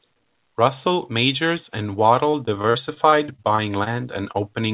Russell, Majors, and Waddell diversified, buying land and opening